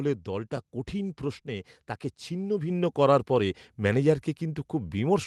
দলটা কঠিন প্রশ্নে তাঁকে ছিন্নভিন্ন করার পরে ম্যানেজারকে কিন্তু খুব বিমর্ষ